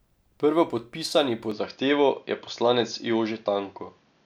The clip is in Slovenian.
Prvopodpisani pod zahtevo je poslanec Jože Tanko.